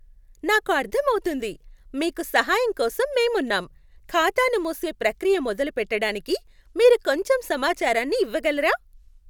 నాకు అర్థమవుతుంది. మీకు సహాయంకోసం మేమున్నాం. ఖాతాను మూసే ప్రక్రియ మొదలు పెట్టడానికి మీరు కొంచెం సమాచారాన్ని ఇవ్వగలరా?